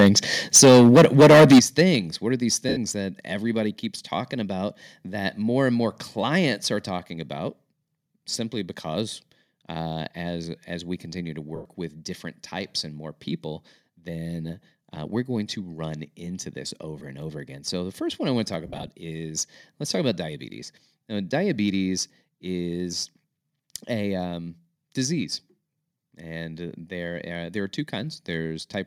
things. So what what are these things? What are these things that everybody keeps talking about that more and more clients are talking about? Simply because uh, as as we continue to work with different types and more people, then uh, we're going to run into this over and over again. So, the first one I want to talk about is let's talk about diabetes. Now, diabetes is a um, disease, and there, uh, there are two kinds there's type